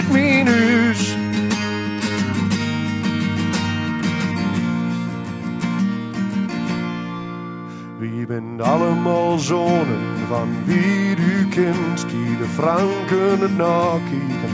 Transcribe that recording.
mijn huis. Wie bent allemaal zonen van wie u kent, die de Franken het nakijken